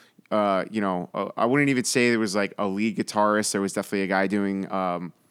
uh, you know, uh, I wouldn't even say there was like a lead guitarist. There was definitely a guy doing um,